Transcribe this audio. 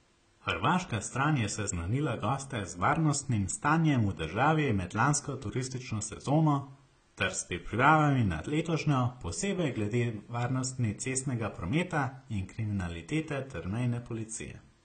Hrvaška stran je seznanila goste z varnostnim stanjem v državi med lansko turistično sezono ter s pripravami na letošnjo, posebej glede varnosti cestnega prometa in kriminalitete ter mejne policije.